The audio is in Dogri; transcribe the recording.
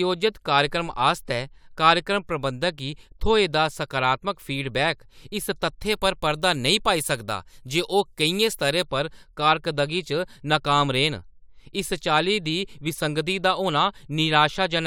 आयोजत कार्यक्रम आस्तै कार्यक्रम प्रबंधक गी थ्होए दा सकारात्मक फीडबैक इस तत्थै पर पर्दा नेईं पाई सकेआ जे ओह् केइयें स्तरें पर कारर्कदगी च नाकाम रेह् न। इस चाल्ली दी विसंगति दा होना निराशाजनक